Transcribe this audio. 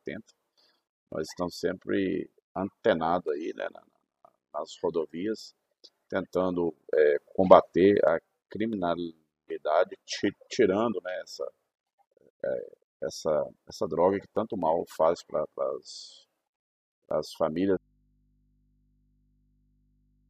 atenta nós estamos sempre antenados aí, né, nas rodovias, tentando é, combater a criminalidade, tirando né, essa, é, essa, essa droga que tanto mal faz para as famílias